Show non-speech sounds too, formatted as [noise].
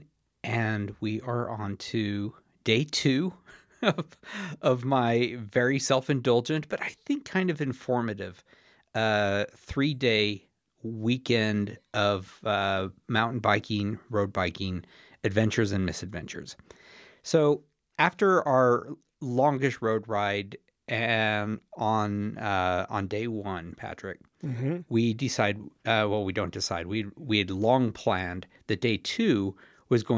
and we are on to day two [laughs] of, of my very self indulgent, but I think kind of informative uh, three day weekend of uh, mountain biking, road biking, adventures and misadventures. So, after our longest road ride and um, on uh, on day one, Patrick, mm-hmm. we decide. Uh, well, we don't decide. We we had long planned that day two was going